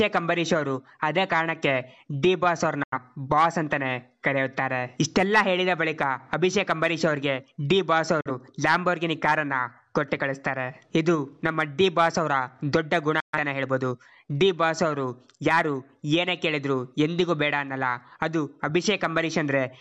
ಅಂಬರೀಷ್ ಅವರು ಅದೇ ಕಾರಣಕ್ಕೆ ಡಿ ಬಾಸ್ ಅವ್ರನ್ನ ಬಾಸ್ ಅಂತಾನೆ ಕರೆಯುತ್ತಾರೆ ಇಷ್ಟೆಲ್ಲ ಹೇಳಿದ ಬಳಿಕ ಅಭಿಷೇಕ್ ಅಂಬರೀಷ್ ಅವರಿಗೆ ಡಿ ಬಾಸ್ ಅವರು ಲ್ಯಾಂಬೋರ್ಗಿನಿ ಕಾರನ್ನ ಕೊಟ್ಟು ಕಳಿಸ್ತಾರೆ ಇದು ನಮ್ಮ ಡಿ ಬಾಸ್ ಅವರ ದೊಡ್ಡ ಗುಣ ಅಂತಲೇ ಹೇಳ್ಬೋದು ಡಿ ಬಾಸ್ ಅವರು ಯಾರು ಏನೇ ಕೇಳಿದ್ರು ಎಂದಿಗೂ ಬೇಡ ಅನ್ನಲ್ಲ ಅದು ಅಭಿಷೇಕ್ ಅಂಬರೀಷ್ ಅಂದರೆ